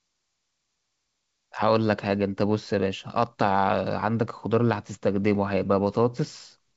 هقول لك حاجة انت بص يا باشا قطع آه، عندك الخضار اللي هتستخدمه هيبقى بطاطس